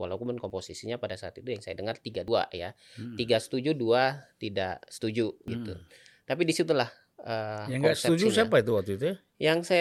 walaupun komposisinya pada saat itu yang saya dengar tiga dua ya hmm. tiga hmm. setuju dua tidak setuju gitu. gitu tapi disitulah Uh, yang nggak setuju siapa itu waktu itu? Ya? Yang saya